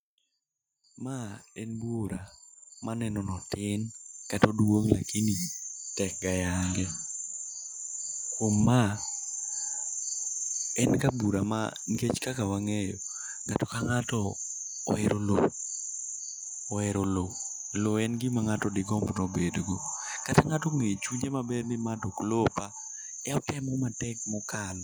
Ma en bura maneno ni otin, kata oduong' tekga yale. Kuom ma en ga bura ma nikech kaka wang'eyo, ng'ato ka ng'ato ohero lowo ohero lowo. Lowo en gima ng'ato digomb ni obedgo. Kata ng'ato ong'eyo e chunye maber ni mae to ok en lopa to otemo matek mokalo